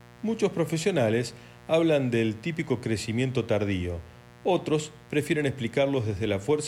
Muchos profesionales hablan del típico crecimiento tardío, otros prefieren explicarlos desde la fuerza